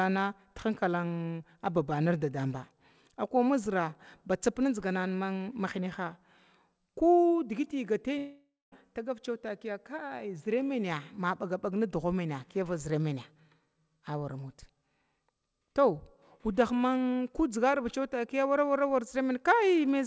di hinkalana a babanar didaadan ba, akwa mazira zinganan mahniha kun digiti gatai tagav civva takiya mina mabagaba ki dugha mina awara muda, to nudah man kudjarba takiya nin warawara kai